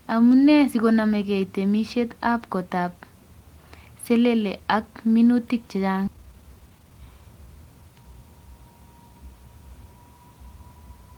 Amunee sikonomegei temisiet ab kotab selele ak minutik chechang